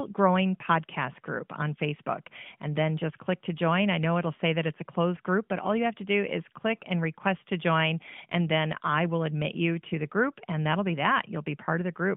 Growing Podcast Group on Facebook. And then just click to join. I know it'll say that it's a closed group, but all you have to do is click and request to join. And then I will admit you to the group. And that'll be that. You'll be part of the group.